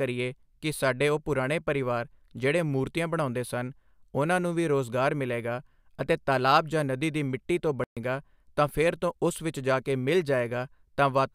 ਕਰੀਏ ਕਿ ਸਾਡੇ ਉਹ ਪੁਰਾਣੇ ਪਰਿਵਾਰ ਜਿਹੜੇ ਮੂਰਤੀਆਂ ਬਣਾਉਂਦੇ ਸਨ, ਉਨ੍ਹਾਂ ਨੂੰ ਵੀ ਰੋਜ਼ਗਾਰ ਮਿਲੇਗਾ ਅਤੇ ਤਲਾਬ ਜਾਂ ਨਦੀ ਦੀ ਮਿੱਟੀ ਤੋਂ ਬਣੇਗਾ ਤਾਂ ਫਿਰ ਤੋਂ ਉਸ ਵਿੱਚ ਜਾ ਕੇ ਮਿਲ ਜਾਏਗਾ ਤਾਂ